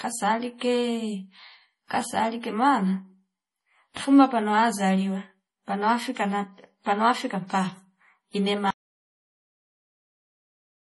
kasali ke kasali ke maaala fuma pano wazaliwa pano wafika nape pano wafika pa imema